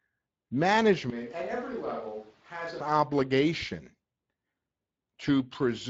management at every level has an obligation to